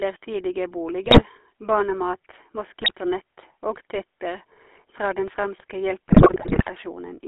midlertidige boliger , barnemat , moskitonett og tepper fra den franske hjelpeorganisasjonen